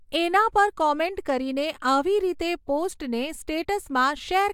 એના પર કૉમેન્ટ કરીને આવી રીતે પોસ્ટને સ્ટેટ્સમાં શૅર